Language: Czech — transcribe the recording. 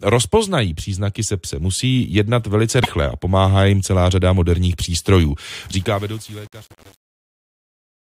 rozpoznají příznaky sepse, musí jednat velice rychle a pomáhá jim celá řada moderních přístrojů. Říká vedoucí lékař resuscitačního oddělení